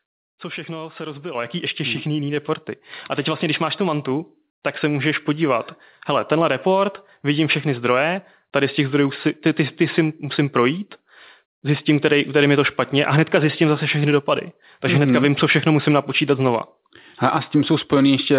Co všechno se rozbilo, jaký ještě mhm. všichni jiný reporty. A teď vlastně, když máš tu mantu, tak se můžeš podívat, hele, tenhle report, vidím všechny zdroje, tady z těch zdrojů si, ty, ty, ty si musím projít, zjistím, který, kterým je to špatně a hnedka zjistím zase všechny dopady. Takže mm-hmm. hnedka vím, co všechno musím napočítat znova. A s tím jsou spojeny ještě